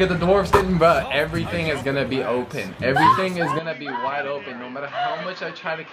get the dwarfs in, but everything is gonna be open. Everything is gonna be wide open, no matter how much I try to